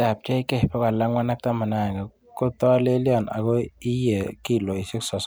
JK411 kotolelion ago iye kilosiek sosom